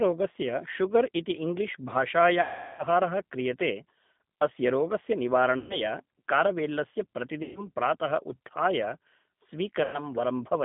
sugar इति English भाषायां व्यवहारः क्रियते अस्य रोगस्य निवारणाय कारवेल्लस्य प्रतिदिनं प्रातः उत्थाय स्वीकरणं वरं भवति